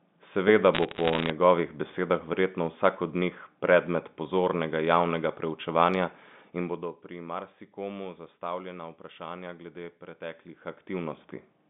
Seveda bo po njegovih besedah verjetno vsak od njih predmet pozornega javnega preučevanja in bodo pri marsikomu zastavljena vprašanja glede preteklih aktivnosti.